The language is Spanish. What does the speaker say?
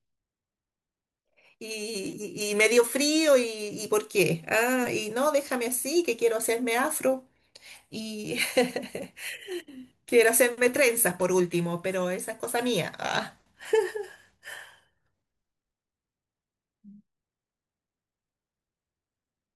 y, y, y me dio frío y, y ¿por qué? Ah, y no, déjame así, que quiero hacerme afro. Y quiero hacerme trenzas por último, pero esa es cosa mía. Ah,